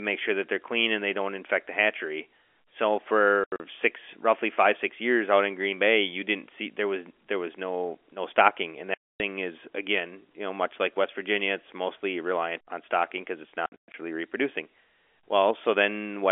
make sure that they're clean and they don't infect the hatchery. So for six, roughly five, six years out in Green Bay, you didn't see there was there was no no stocking, and thing is again, you know, much like West Virginia, it's mostly reliant on stocking because it's not naturally reproducing. Well, so then what